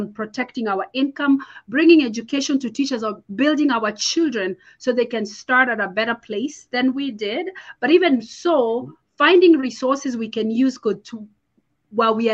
on protecting our income, bringing education to teachers on building our children so they can start at a better place than we did. But even so, finding resources we can use good to while we are